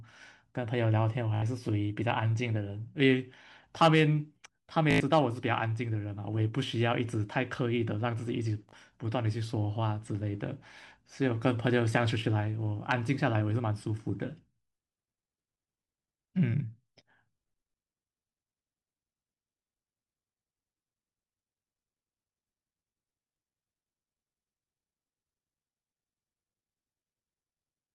跟朋友聊天，我还是属于比较安静的人，因为他们他们知道我是比较安静的人嘛，我也不需要一直太刻意的让自己一直不断的去说话之类的，所以我跟朋友相处起来，我安静下来我也是蛮舒服的，嗯，